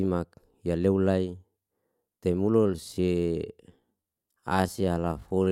ya lew lay, lemulus sei'as ya lafoli